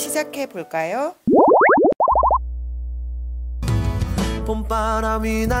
시작해 볼까요? 봄바람이